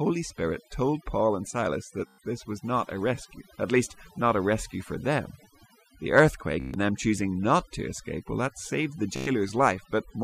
Holy Spirit told Paul and Silas that this was not a rescue, at least not a rescue for them. The earthquake and them choosing not to escape, well, that saved the jailer's life, but